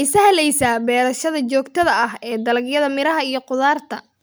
sahlaysa beerashada joogtada ah ee dalagyada miraha iyo khudaarta.